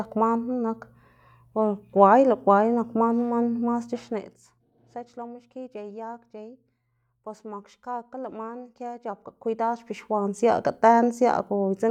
c̲h̲ak man knu nak o gway lëꞌ gway nak man knu man masc̲h̲a xneꞌdz kosech loma xki c̲h̲ey yag c̲h̲ey, bos mak xkakga lëꞌ mak kë c̲h̲apga kwidad bixwan siaꞌga dën siaꞌga o udziꞌnga